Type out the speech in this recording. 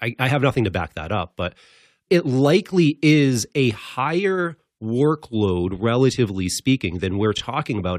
I, I have nothing to back that up, but it likely is a higher workload, relatively speaking, than we're talking about